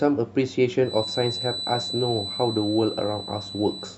some appreciation of science help us know how the world around us works